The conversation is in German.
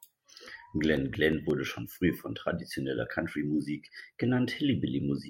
Glen Glenn wurde schon früh von traditioneller Country-Musik, genannt Hillbilly-Musik,